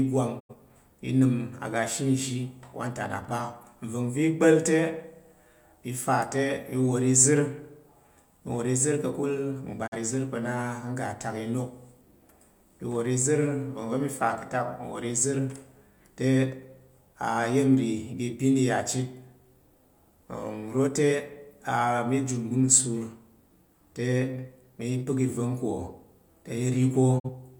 gwang i nəm aga ashe nzhi wantana kpa nvəng va̱ i gba̱l te mi fa te mi wor izər mi wor izər ka̱kul ngbar izər pa̱ na ngga atak inok mi wor izər nvəng va̱ mi fa ka̱ tak nwor izər te a iya̱m nri igi ipin i ya chit nro te a mi jum mma̱ng nsur te mi pak ivong ko mi ri ko